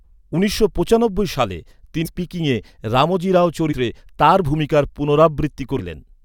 উনিশশো পঁচানব্বই সালে, তিনি স্পিকিংয়ে রামোজি রাও চরিত্রে তাঁর ভূমিকার পুনরাবৃত্তি করেছিলেন।